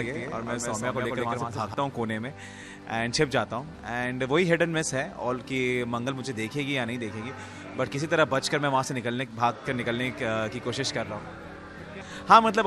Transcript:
लगती है और मैं सौम्या को लेकर वहाँ से भागता हूँ कोने में एंड छिप जाता हूँ एंड वही हेड एंड मिस है ऑल कि मंगल मुझे देखेगी या नहीं देखेगी बट किसी तरह बच कर मैं वहाँ से निकलने भाग कर निकलने की कोशिश कर रहा हूँ हाँ मतलब